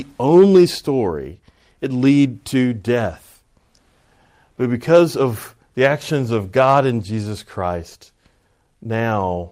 only story, it lead to death. But because of the actions of God in Jesus Christ, now